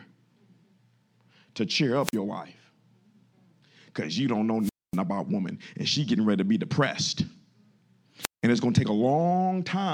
to cheer up your wife because you don't know about woman and she getting ready to be depressed and it's going to take a long time